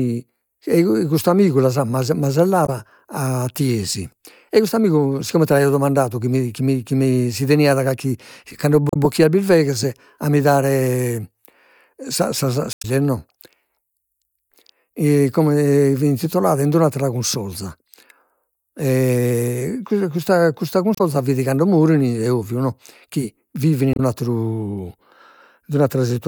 ei ei custu amigu las at maselladas a Thiesi, e custu amigu sigomente aio domandadu chi mi chi mi si teniat calchi, cando bo- bocchiat birveghes a mi dare sas sas alchiles no, e fit intituladu, in d'una attera cunsorza, custa custa cunsorza fit cando morin, e oviu no, chi vivin d'unu atteru, in d'una attera